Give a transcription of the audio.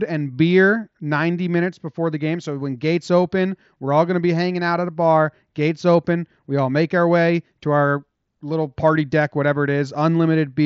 and beer 90 minutes before the game. So when gates open, we're all going to be hanging out at a bar. Gates open. We all make our way to our little party deck, whatever it is, unlimited